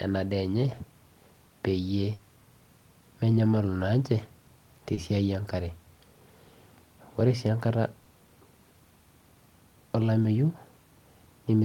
ena daa enye, peyie menyamalu naanche, tesiai enkare. Wore sii enkata olameyu,